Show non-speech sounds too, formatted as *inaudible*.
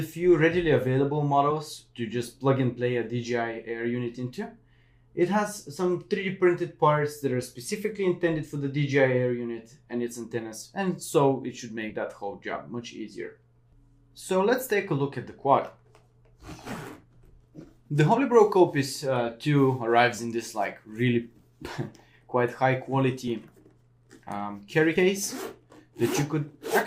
few readily available models to just plug and play a DJI Air unit into. It has some 3D printed parts that are specifically intended for the DJI Air unit and its antennas, and so it should make that whole job much easier. So let's take a look at the quad. The Holybro Kopis uh, 2 arrives in this like really *laughs* quite high quality um, carry case that you could